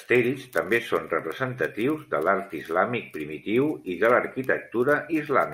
castells també són representatius de l'art islàmic primitiu i de l'arquitectura islàmica.